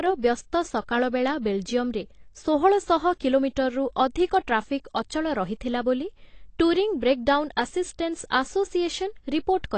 ବ୍ୟସ୍ତ ସକାଳବେଳା ବେଲଜିୟମରେ ଷୋହଳ ଶହ କିଲୋମିଟରରୁ ଅଧିକ ଟ୍ରାଫିକ ଅଚଳ ରହିଥିଲା ବୋଲି 'touring breakdown assistance association' report